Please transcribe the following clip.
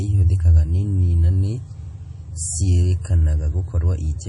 ihũthĩkaga nĩ nini na nĩciĩrĩkanaga gũkorwo irĩ